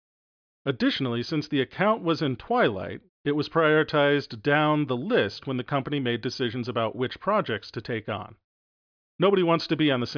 Additionally, since the account was in Twilight, it was prioritized down the list when the company made decisions about which projects to take on. Nobody wants to be on the